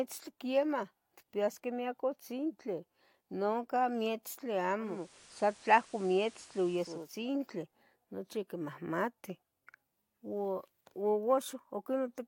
metztli quemah itpiasque miac utzintli, nonca mietztli amo san tlahco mieztli is uztintli nochi quimahmati uu uaxa quenih